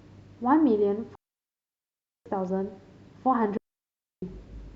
one million thousand four hundred